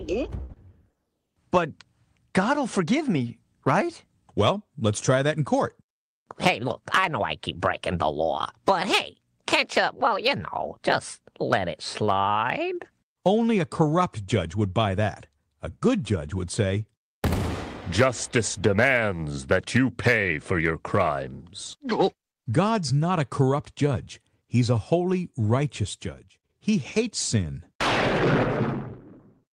But God will forgive me, right? Well, let's try that in court. Hey, look, I know I keep breaking the law, but hey, catch up. Well, you know, just let it slide. Only a corrupt judge would buy that. A good judge would say, Justice demands that you pay for your crimes. God's not a corrupt judge. He's a holy, righteous judge. He hates sin.